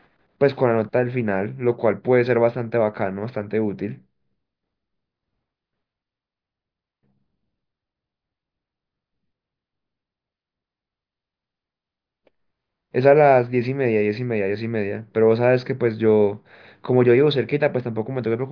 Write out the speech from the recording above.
pues con la nota del final, lo cual puede ser bastante bacano, bastante útil. Es a las diez y media, diez y media, diez y media. Pero vos sabes que pues yo, como yo vivo cerquita, pues tampoco me tengo que preocupar